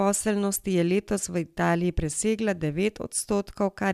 brezposelnosti je letos v Italiji presegla devet odstotkov, kar